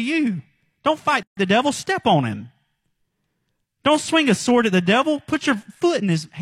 you. Don't fight the devil, step on him. Don't swing a sword at the devil. Put your foot in his